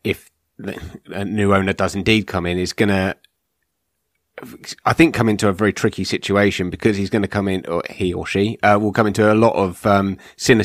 if a new owner does indeed come in is going to I think come into a very tricky situation because he's going to come in, or he or she uh, will come into a lot of um,